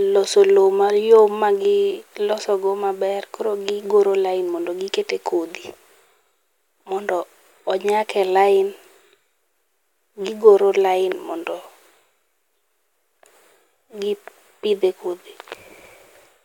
oseloso loo mayom magiloso go maler mondo gikete kodhi mondo onyak e lain, gigoro lain mondo gipidhe kodhi